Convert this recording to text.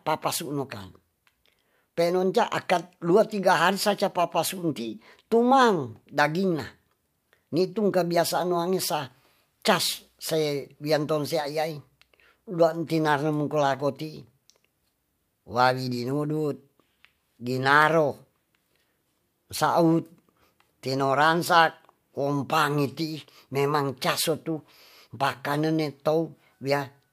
papsunokang penoja akat dua tiga hari saja papa sunti tumang dagingna nutu kebiasaanungesa case wiantosea iyai luatina remeng kloaoti wadibinudut dinaro saut tinoransak wopangeti memang casutut bakanenetou wia